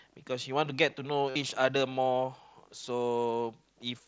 because you want to get to know each other more so if